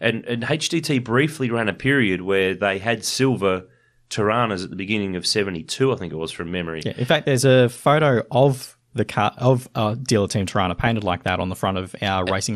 And and HDT briefly ran a period where they had silver Torana's at the beginning of 72, I think it was from memory. Yeah, in fact, there's a photo of the car of uh, dealer team Torana painted like that on the front of our uh, Racing